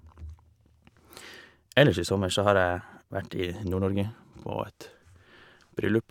Ellers i sommer så jeg vært i Nord-Norge på et bryllup.